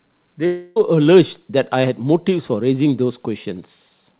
they also alleged that I had motives for raising those questions